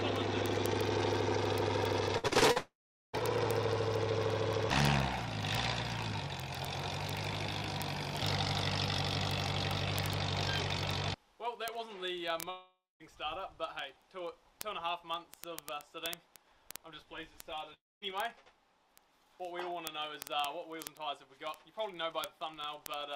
startup, but hey, two, two and a half months of uh, sitting, I'm just pleased it started. Anyway, what we all want to know is uh, what wheels and tyres have we got? You probably know by the thumbnail, but a uh,